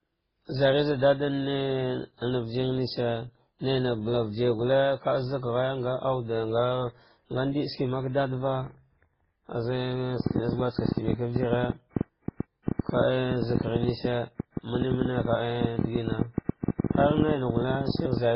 zari zandadan virjir neshi naina bala vijir gulle kaza ghai na au, nga nɗishiki maka ɗaɗava az orte or guskefte temake vijir ka aizaghe neshi mane mante kae ɗgmai har naina gulle shir